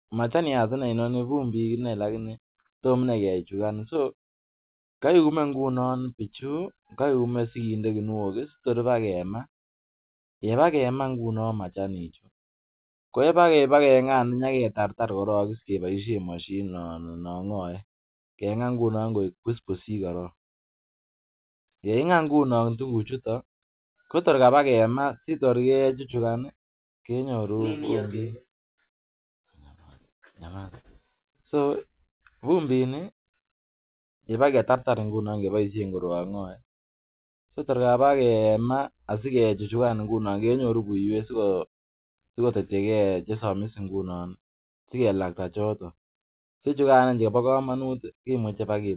machaniat inei inoni fumbit inei lakini Toma inei kechuchuka. Kayume ingunon bichu sikindet kinuok sitor ba kema yeba kema ngunon machanik chuton Koba kenga aketartar ak kebaishen mashinit anan nangae kenga ngunon koik busbusik yekingaa ngunon tuguk chuton Kotor Kaba kemaa Kotor kochuchukan kenyoru so fumbini yebaketartar kebaishen koroqngae Kotor Kaba kenga asikechuchukan ingunon kenyoru buiwet sikotetei gei chesomis ngunon sikelakta choton chechukan chikobo kamanut kimuche